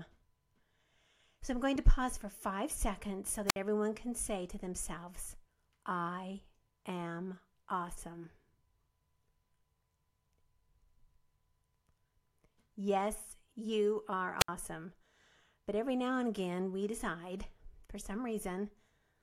So I'm going to pause for five seconds so that everyone can say to themselves, I am awesome. Yes, you are awesome. But every now and again, we decide, for some reason,